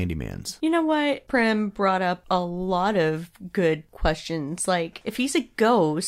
Candymans? You know what? Prem brought up a lot of good questions. Like, if he's a ghost,